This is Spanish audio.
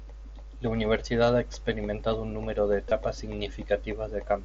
La universidad ha experimentado un número de etapas significativas de cambio.